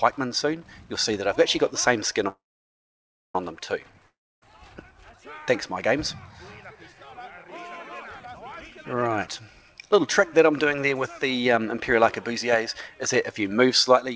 pikemen soon, you'll see that I've actually got the same skin on them too. Thanks, my games. Right. Little trick that I'm doing there with the um, Imperial Arquebusiers is that if you move slightly,